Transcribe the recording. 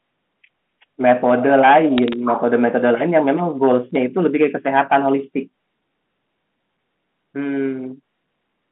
metode lain, metode-metode lain yang memang goalsnya itu lebih ke kesehatan holistik. Hmm,